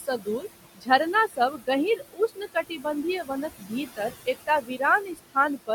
दूर, झरनासभ गहींर उष्णकटिबन्धीय वनक भीतर एकटा वीरान स्थान पर